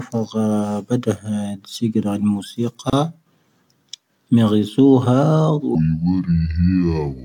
ⴳⵀⴰ ⴱⴰⴷⴰⵀⴰ ⵏⵙⵉⴳⵉⵔⴰ ⴰⵍ ⵎⵓⵙⵉⵇⴰ. ⵎⴻ ⴳⵉⵣⵓⵀⴰ ⵔⵡ ⵉⵡⴰⵔⵉ ⵀⵉ